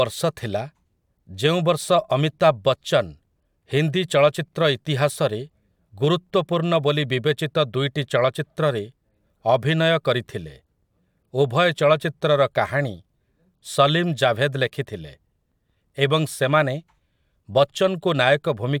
ବର୍ଷ ଥିଲା ଯେଉଁ ବର୍ଷ ଅମିତାଭ୍ ବଚ୍ଚନ୍ ହିନ୍ଦୀ ଚଳଚ୍ଚିତ୍ର ଇତିହାସରେ ଗୁରୁତ୍ୱପୂର୍ଣ୍ଣ ବୋଲି ବିବେଚିତ ଦୁଇଟି ଚଳଚ୍ଚିତ୍ରରେ ଅଭିନୟ କରିଥିଲେ, ଉଭୟ ଚଳଚ୍ଚିତ୍ରର କାହାଣୀ ସଲିମ୍ ଜାଭେଦ୍ ଲେଖିଥିଲେ ଏବଂ ସେମାନେ ବଚ୍ଚନ୍‌ଙ୍କୁ ନାୟକ